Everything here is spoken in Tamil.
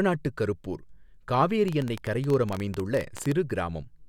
கொரநாட்டு கருப்பூர் காவேரி அன்னை கரையோரம் அமைந்துள்ள சிறு கிராமம்.